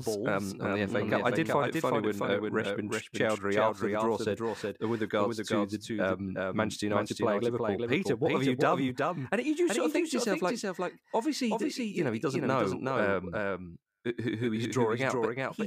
balls um, on the FA mm. Cup. I did find it funny when uh, Reshmin Chowdhury after the draw said, with regards to the um, Manchester United playing Liverpool, Peter, what have you done? And you do sort of think to yourself like. Obviously, you know he doesn't know um, who, he's drawing out, but